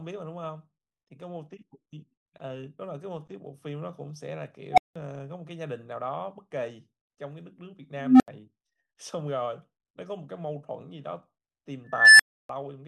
biết mà đúng không thì cái mô típ của phim- ừ, đó là cái mô típ bộ phim nó cũng sẽ là kiểu ờ, có một cái gia đình nào đó bất kỳ trong cái đất nước Việt Nam này xong rồi nó có một cái mâu thuẫn gì đó tiềm lâu trong cái